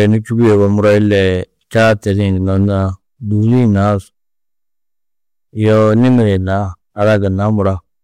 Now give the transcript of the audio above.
yunu čubîe yugó, muro illee čaa tedĩ gunnoo, nû a, dûguli-ĩ naa yoo nimir-ã naa ada gunna muro.